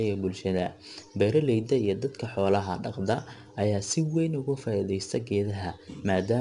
wacyiga bulshada. Beeraleyda iyo dadka xoolaha dhaqda ayaa si weyn uga faa’iidaysta geedaha, maadaama